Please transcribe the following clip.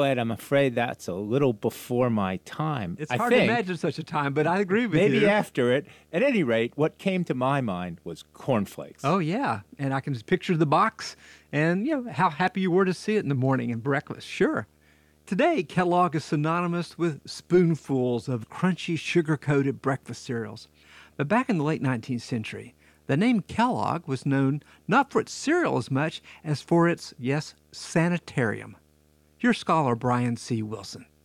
Ed, I'm afraid that's a little before my time. It's I hard think. to imagine such a time, but I agree with Maybe you. Maybe after it. At any rate, what came to my mind was cornflakes. Oh, yeah. And I can just picture the box and you know, how happy you were to see it in the morning and breakfast. Sure. Today, Kellogg is synonymous with spoonfuls of crunchy, sugar coated breakfast cereals. But back in the late 19th century, the name Kellogg was known not for its cereal as much as for its, yes, sanitarium. Your scholar, Brian C. Wilson.